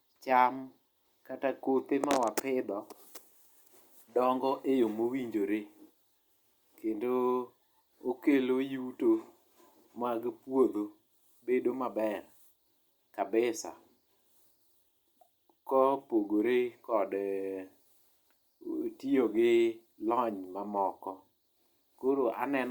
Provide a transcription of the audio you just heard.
cham kata kothe ma wapidho dongo e yo mowinjore kendo kelo yuto mag puodho bedo maber kabisa kopogore kod lony mamoko koro aneno